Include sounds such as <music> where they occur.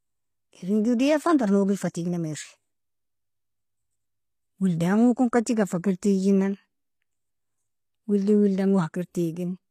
irin ju diefan tar no'gil fa tigname iir, wildiangokon kachikan fa kir tigjinan, wilddin wildango hakertigin <hesitation>